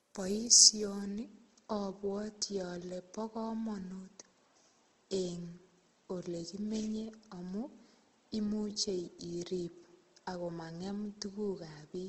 Boisoni abwati ale bo komonut eng ole kimenye amuu, imuche irip akomang'em tugukab bich,